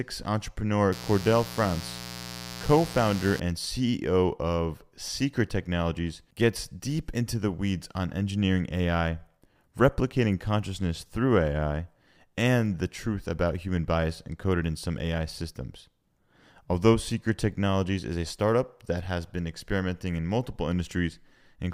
entrepreneur Cordell France, co founder and CEO of Seeker Technologies, gets deep into the weeds on engineering AI, replicating consciousness through AI, and the truth about human bias encoded in some AI systems. Although Seeker Technologies is a startup that has been experimenting in multiple industries,